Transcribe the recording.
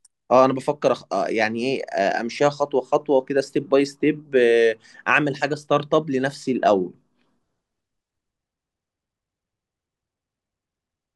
اه انا بفكر أخ... آه، يعني ايه آه، امشيها خطوه خطوه وكده ستيب باي ستيب اعمل حاجه ستارت اب لنفسي الاول